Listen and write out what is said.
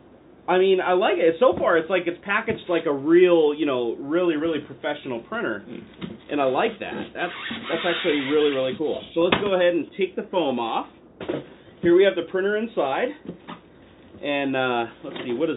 I mean, I like it. So far, it's like it's packaged like a real, you know, really, really professional printer, and I like that. That's that's actually really, really cool. So let's go ahead and take the foam off. Here we have the printer inside, and uh, let's see, what is